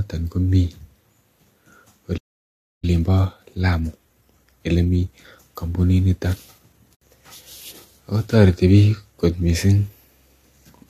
yoton komii olimboo lamu olemii kompunit niton, kotoreti biik kot mising